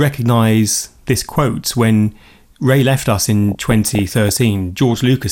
recognise this quote when Ray left us in 2013. George Lucas